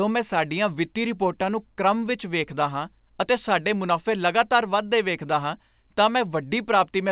ਮੈਂ ਸਾਡੀਆਂ ਵਿੱਤੀ ਰਿਪੋਰਟਾਂ ਨੂੰ ਕ੍ਰਮ ਵਿੱਚ ਵੇਖਦਾ ਹਾਂ ਅਤੇ ਸਾਡੇ ਮੁਨਾਫ਼ੇ ਲਗਾਤਾਰ ਵਧਦੇ ਵੇਖਦਾ ਹਾਂ ਤਾਂ ਮੈਂ ਇਕ ਵੱਡੀ ਪ੍ਰਾਪਤੀ